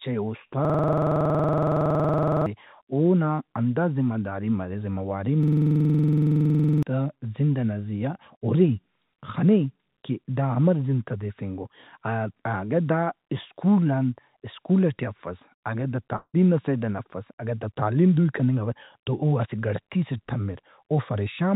چائہہ او اُستاد مرے اونا ہندا ذمہ واری چُناتا زند ئنا زیا ہُرہِ، خنہِ کہ دا امر زند تدیفنگ او۔ ا- اگر دا سکول آن- سکون ئٹے افسل، اگہ دا تعلیم نا سئیڈ ان افس، اگہ دا تعلیم دوئی کننگ افس تو او اسہ گھڑتی سے ٹی تمَر۔ او فریشان